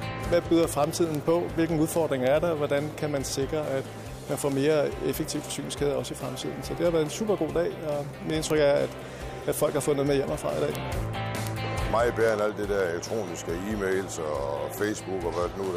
Hvad byder fremtiden på? Hvilken udfordring er der? Hvordan kan man sikre, at man får mere effektiv forsyningskæde også i fremtiden? Så det har været en super god dag, og mit indtryk er, at, at folk har fundet med hjemmefra i dag. Meget bedre end alt det der elektroniske e-mails og Facebook og hvad det nu